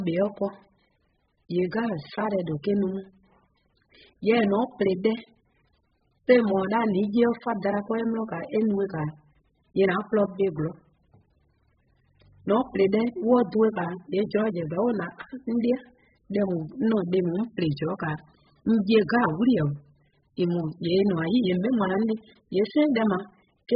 'o 'on de :yee' same deh :dao'